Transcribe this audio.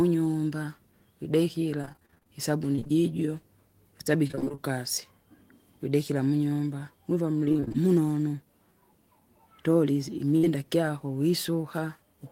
munyumba, widekira, isabuni jijo. Itsabika mulukasi widekira munyumba, mwiva muli munonu, mutuli isi- imwenda kyako wisuka,